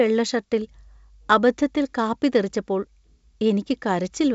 വെള്ള ഷർട്ടിൽ അബദ്ധത്തിൽ കാപ്പി തെറിച്ചപ്പോൾ എനിക്ക് കരച്ചിൽ